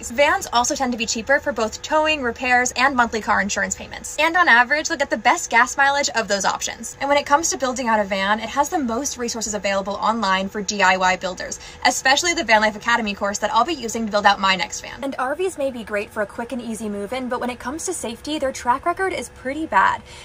Vans also tend to be cheaper for both towing, repairs, and monthly car insurance payments. And on average, they'll get the best gas mileage of those options. And when it comes to building out a van, it has the most resources available online for DIY builders, especially the Van Life Academy course that I'll be using to build out my next van. And RVs may be great for a quick and easy move in, but when it comes to safety, their track record is pretty bad,